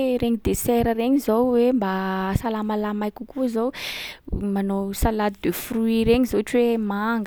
regny desera regny zao hoe mba hahasalamalama ahy kokoa zao, manao salade de fruits regny zao ohatry hoe manga